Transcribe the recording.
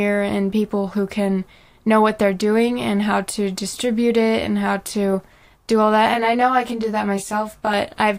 and people who can know what they're doing and how to distribute it and how to do all that. And I know I can do that myself, but I've